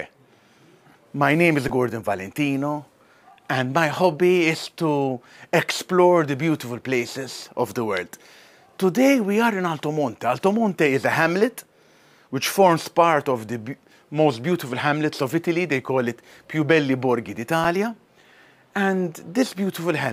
My name is Gordon Valentino and my hobby is to explore the beautiful places of the world. Today we are in Altomonte. Alto Monte is a hamlet which forms part of the be most beautiful hamlets of Italy. They call it Più Belli Borghi d'Italia. And this beautiful